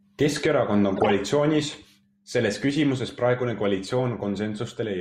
Keskerakond on koalitsioonis, selles küsimuses praegune koalitsioon konsensust ei